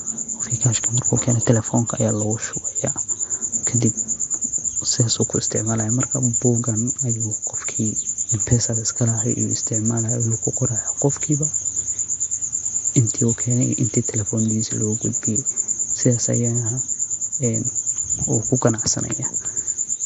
keno taleefonka aya logu shubaya kadib sidas ayu ku isticmaalaya marka buugan ayu qofki mpesada iska lahay yu isticmaalaya una kuqoraya, qofkiba intuu uu kene iyo intu taleefonadis logu gudbiye, sidas ayana uu kuganacsanaya